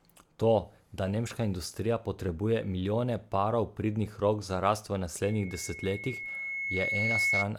To, da nemška industrija potrebuje milijone parov pridnih rok za rast v naslednjih desetletjih, je ena stran